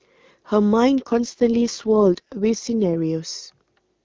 her mind constantly swirled with scenarios